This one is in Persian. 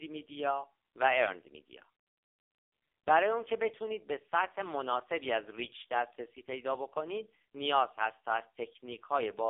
میدیا و ارند میدیا برای اون که بتونید به سطح مناسبی از ریچ دسترسی پیدا بکنید نیاز هست تا از تکنیک های